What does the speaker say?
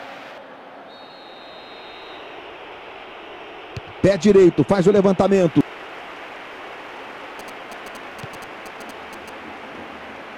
Pé direito, faz o levantamento.